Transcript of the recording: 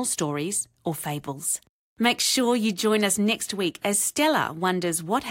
stories or fables. Make sure you join us next week as Stella wonders what